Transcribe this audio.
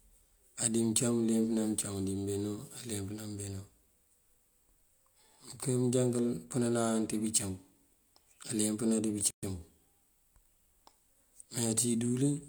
dí mëncam leempëna mëncam, á dí mbeno aleempëna mbeno, mënkër mënjakal pënanan dí bëcam aleempëna dí bëcam. Me ţí díwëlin,